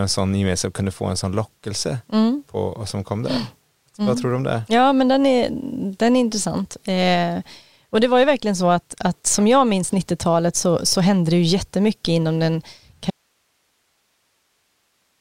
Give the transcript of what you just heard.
en sån gemenskap kunde få en sån lockelse mm. på och som kom där. Mm. Vad tror du om det? Ja men den är, den är intressant. Eh, och det var ju verkligen så att, att som jag minns 90-talet så, så hände det ju jättemycket inom den